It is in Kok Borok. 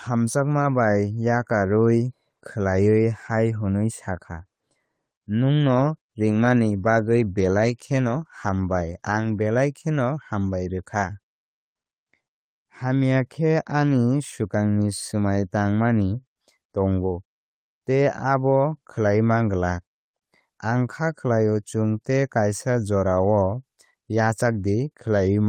hamjakma bai yakaroui khlaiwi hai hwnwi sakha Nwngno ringmanini bagwi belai kheno hambai ang belai kheno hambai rwkha. Hamya khe ani swkangni swmai tangmani tongo tei abo khlaiwi manglak. Ang kha khlaio chwng tei kaisa jorao yachakdi khlaiwi